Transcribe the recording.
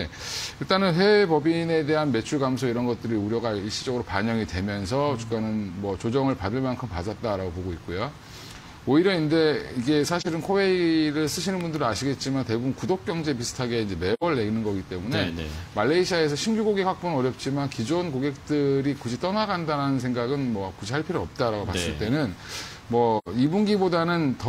일단은 해외 법인에 대한 매출 감소 이런 것들이 우려가 일시적으로 반영이 되면서 주가는 뭐 조정을 받을 만큼 받았다라고 보고 있고요. 오히려 근데 이게 사실은 코웨이를 쓰시는 분들은 아시겠지만 대부분 구독 경제 비슷하게 이제 매월 내는 거기 때문에 네네. 네. 말레이시아에서 신규 고객 확보는 어렵지만 기존 고객들이 굳이 떠나간다는 생각은 뭐 굳이 할 필요 없다라고 봤을 네. 때는 뭐 2분기보다는 더